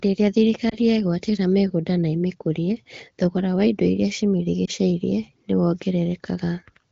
ĩrĩa thirikari yegwatĩra mĩgũnda na ĩmĩkũrie, thogora wa indo iria cimĩrigicĩirie nĩwongererekaga